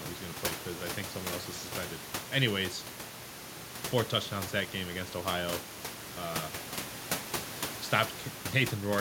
he was going to play because I think someone else was suspended. Anyways, four touchdowns that game against Ohio. Uh, stopped Nathan Rourke